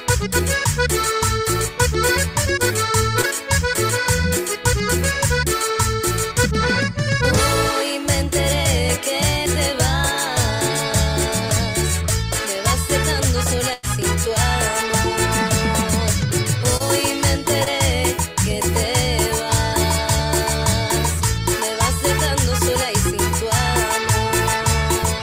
Thank you.